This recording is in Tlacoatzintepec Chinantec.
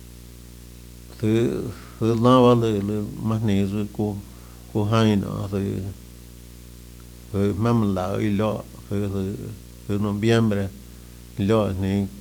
zøhå zøhå lánâ bahâ lùã lùã manã jninå tsøã çuuã çuuã jainã nionê zøhå zøhå jmaønâ mønã laøê iã lioè zøhå zøhå noviembre lioè jninå